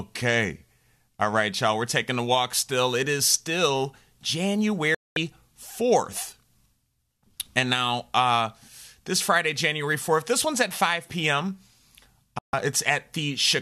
Okay. All right, y'all. We're taking a walk still. It is still January 4th. And now, uh, this Friday, January 4th. This one's at 5 p.m. Uh, it's at the